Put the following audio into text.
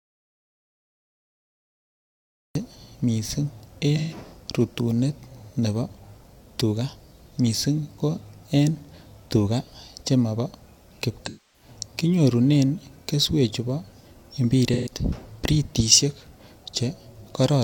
missing' en rutunet nebo tuga, missing' ko en tuga che mobo kipkaa. Kinyorunen keswechu chubo